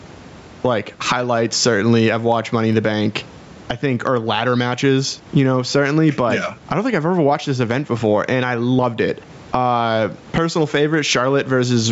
like highlights. Certainly, I've watched Money in the Bank. I think or ladder matches, you know, certainly, but yeah. I don't think I've ever watched this event before, and I loved it. Uh, personal favorite: Charlotte versus